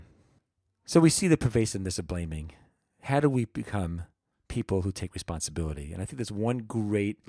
So we see the pervasiveness of blaming. How do we become people who take responsibility? And I think there's one great